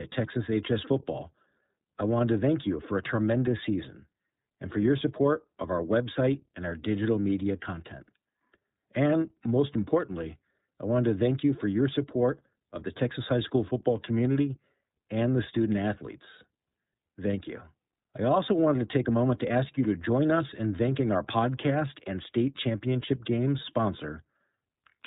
at Texas HS Football, I wanted to thank you for a tremendous season and for your support of our website and our digital media content. And most importantly, I wanted to thank you for your support of the Texas high school football community and the student athletes. Thank you. I also wanted to take a moment to ask you to join us in thanking our podcast and state championship games sponsor,